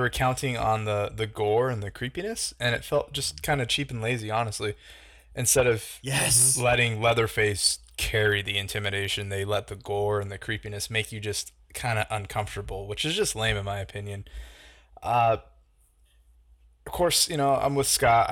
were counting on the the gore and the creepiness, and it felt just kind of cheap and lazy, honestly. Instead of yes letting Leatherface carry the intimidation, they let the gore and the creepiness make you just kind of uncomfortable, which is just lame in my opinion. Uh, of course, you know I'm with Scott.